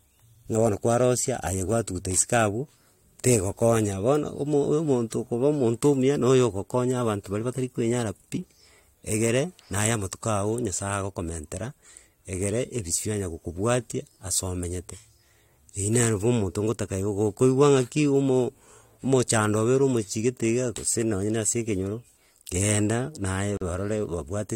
ng'a bono kwarosia aye gwatuguta isiko abu, tegokonya, bono omo omonto okoba omonto omuya noyo ogokonya abanto baria batari koenyera pi, egere naye amatuko ago nyasaye agokomentera, egere ebisio anya gokobwatia ase omenyete. Eyi nere bo omonto ngotaka igo, koigwa ng'aki, omo omochando obeire omochio gete iga gose nonye na ase ekenyoro, genda naye barore babwatesi